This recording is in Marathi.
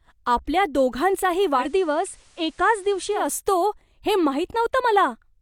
आपल्या दोघांचाही वाढदिवस एकाच दिवशी असतो हे माहित नव्हतं मला!